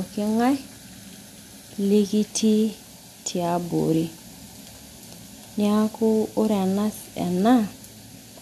pooking'ae likitii tiabori. Niaku ore ena,